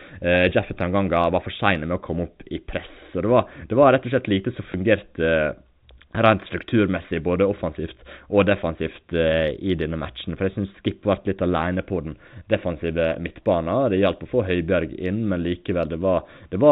eh, Jeffet Tanganga, var for seine med å komme opp i press. Og det var, det var rett og slett lite som fungerte rent strukturmessig, både offensivt og defensivt, eh, i denne matchen. For jeg syns Skip ble litt alene på den defensive midtbanen. Det hjalp å få Høibjerg inn, men likevel, det var, det